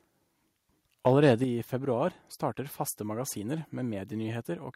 Allerede i februar starter faste magasiner med medienyheter og